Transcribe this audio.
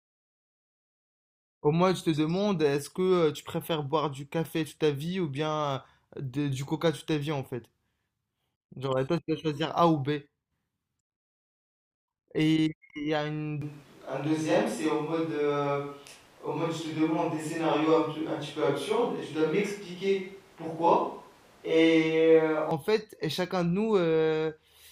Au moins, tu te demandes, est-ce que euh, tu préfères boire du café toute ta vie ou bien euh, de- du coca toute ta vie, en fait. Genre, et toi, tu dois choisir A ou B. Et il y a une- un deuxième, c'est au mode, euh, au mode, je te demande des scénarios un, peu- un petit peu absurdes et tu dois m'expliquer pourquoi. Et euh, en fait, et chacun de nous, euh,